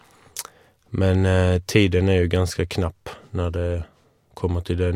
Men tiden er jo ganske knapp når det kommer til det